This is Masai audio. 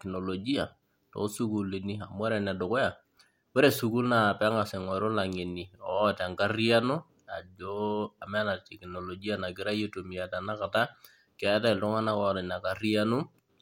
eteknolojia toosukulini ,amu ore enedukuya ore sukul nengas aingoru langeni oota enkariano ajo enaa ena teknolojia nagirae aitumiyia tenakata keetae iltrungank oota ina kariano